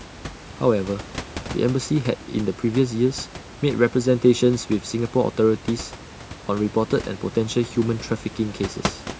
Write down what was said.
however the embassy had in the previous years made representations with Singapore authorities on reported and potential human trafficking cases